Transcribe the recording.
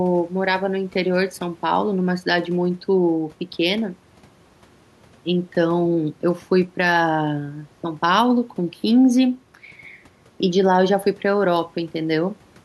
morava no interior de São Paulo, numa cidade muito pequena. Então eu fui para São Paulo com 15. E de lá eu já fui para a Europa, entendeu?